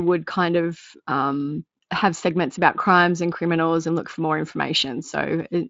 would kind of um, have segments about crimes and criminals and look for more information. So it's,